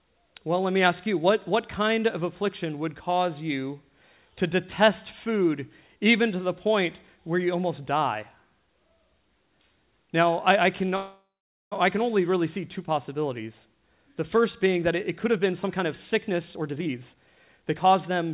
Well, let me ask you what, what kind of affliction would cause you to detest food even to the point where you almost die? Now, I, I can, I can only really see two possibilities. The first being that it, it could have been some kind of sickness or disease that caused them